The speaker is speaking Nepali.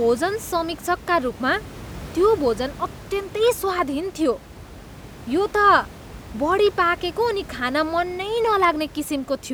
भोजन समीक्षकका रूपमा, त्यो भोजन अत्यन्तै स्वादहीन थियो। यो त बढी पाकेको अनि खान मन नै नलाग्ने किसिमको थियो।